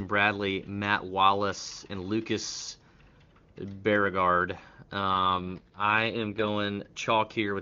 Bradley, Matt Wallace, and Lucas Bjerregaard. Um, I am going chalk here with